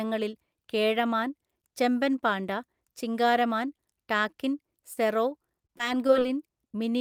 വനങ്ങളിൽ കേഴമാൻ, ചെമ്പൻ പാണ്ട, ചിങ്കാരമാൻ, ടാകിൻ, സെറോ, പാൻഗോലിൻ,